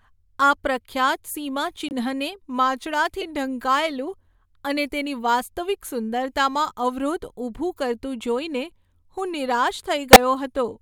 આ પ્રખ્યાત સીમાચિહ્નને માંચડાથી ઢંકાયેલું અને તેની વાસ્તવિક સુંદરતામાં અવરોધ ઊભો કરતું જોઈને હું નિરાશ થઈ ગયો હતો.